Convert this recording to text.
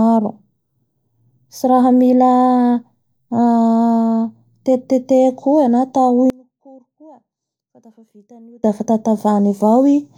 maro tsy rah mila aaa; tetitetea koa na atao akory koa, lafa vitanio daf tatavany avao i